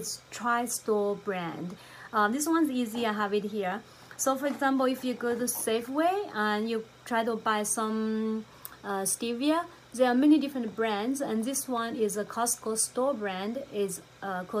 is TriStore brand. Uh, this one's easy, I have it here. So for example, if you go to Safeway and you try to buy some uh, stevia, there are many different brands and this one is a Costco store brand, is uh, called